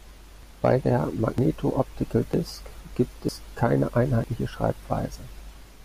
Bei der Magneto-Optical Disc gibt es keine einheitliche Schreibweise.